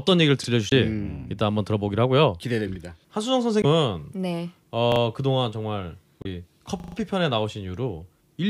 어떤 얘기를 들려주실지 음. 이따 한번 들어보기로 하고요. 기대됩니다. 한수정 선생님은 네. 어, 그동안 정말 우리 커피 편에 나오신 이후로